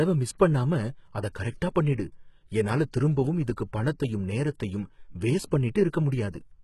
தடவ மிஸ் பண்ணாம அத கரெக்டா பண்ணிடு. என்னால திரும்பவும் இதுக்கு பணத்தையும் நேரத்தையும் வேஸ்ட் பண்ணிட்டு இருக்க முடியாது.